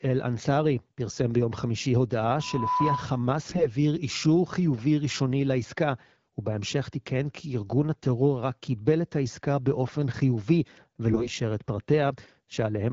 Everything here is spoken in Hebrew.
אל-אנסארי, פרסם ביום חמישי הודעה שלפיה חמאס העביר אישור חיובי ראשוני לעסקה, ובהמשך תיקן כי ארגון הטרור רק קיבל את העסקה באופן חיובי ולא אישר את פרטיה, שעליהם